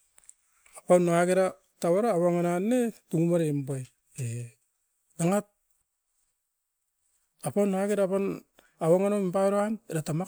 Apaun nangakera tauara bonga noan ne, tumori nimpai e. Dangat apaun nangakera apan abongo nimpa uruain era tamaka